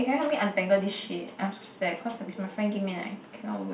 you help me untangle this shit I'm so sad cause it's my friend give me leh cannot